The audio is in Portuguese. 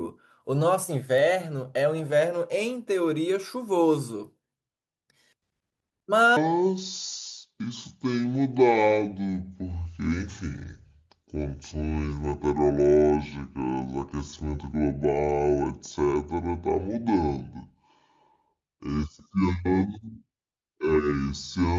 O nosso inverno é um inverno, em teoria, chuvoso. Mas isso tem mudado, porque, enfim, condições meteorológicas, aquecimento global, etc., tá mudando. Esse ano, é, esse ano